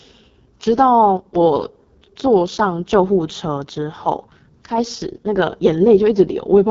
直到我坐上救护车之后，开始那个眼泪就一直流，我也不知